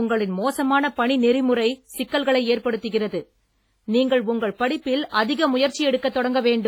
உங்களின் மோசமான பணி நெறிமுறை சிக்கல்களை ஏற்படுத்துகிறது, நீங்கள் உங்கள் படிப்பில் அதிக முயற்சி எடுக்கத் தொடங்க வேண்டும்.